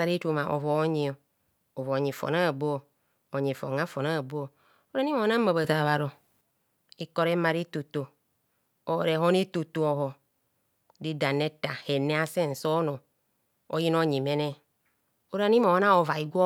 etoma ovo onyi ovonyi fon a'bo onyi fon a'fon a'bo. Orani mona mma bhada bharo, ikoremare etoto or rehon etoto ohor redam retar hene asen sonor oyina onyi mene orani mona ovai gwo